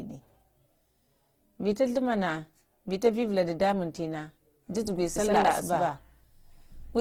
ghjuma na vita vəvula dadamaŋm təanə na ju-jugwə sallah asubah